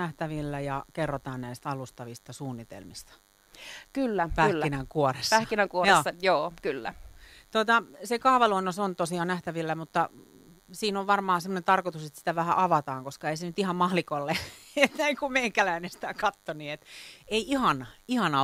nähtävillä ja kerrotaan näistä alustavista suunnitelmista. Kyllä, Pähkinänkuoressa. Kyllä. kuoressa, joo, joo kyllä. Tota, se kaavaluonnos on tosiaan nähtävillä, mutta siinä on varmaan semmoinen tarkoitus, että sitä vähän avataan, koska ei se nyt ihan mahlikolle, että näin kun meikäläinen sitä katto, niin et, ei ihan, ihan